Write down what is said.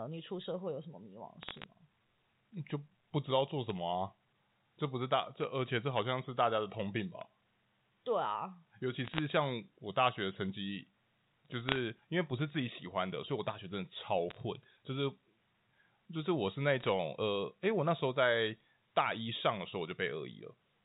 你出社会有什么迷惘事吗？就不知道做什么啊！这不是大，这而且这好像是大家的通病吧？对啊，尤其是像我大学的成绩，就是因为不是自己喜欢的，所以我大学真的超混，就是。就是我是那种呃，诶，我那时候在大一上的时候我就被恶意了。